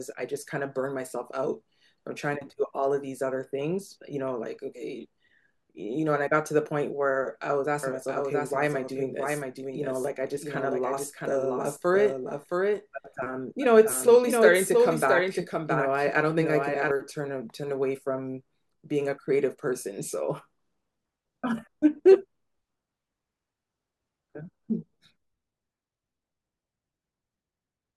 I just kind of burned myself out. I'm trying to do all of these other things, you know, like okay, you know, and I got to the point where I was asking myself, okay, why am I doing this? You know, like I just kind of lost the love for it. Um, you know, it's slowly starting to come back. You know, I, I don't think I can ever turn turn away from being a creative person. So